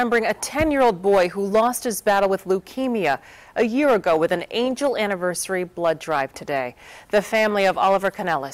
remembering a 10 year old boy who lost his battle with leukemia a year ago with an Angel Anniversary blood drive today. The family of Oliver Canellis